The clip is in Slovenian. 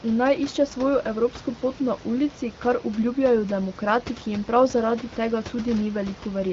In naj išče svojo evropsko pot na ulici, kar obljubljajo demokrati, ki jim prav zaradi tega tudi ni veliko